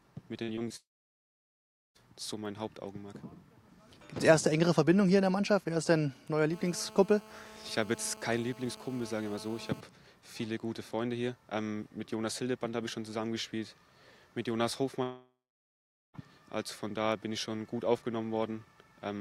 mit den Jungs so mein Hauptaugenmerk. Gibt es erste engere Verbindung hier in der Mannschaft? Wer ist dein neuer Lieblingskumpel? Ich habe jetzt keinen Lieblingskumpel, sage ich mal so. Ich habe viele gute Freunde hier. Ähm, mit Jonas Hildebrand habe ich schon zusammengespielt. Mit Jonas Hofmann Also von da bin ich schon gut aufgenommen worden.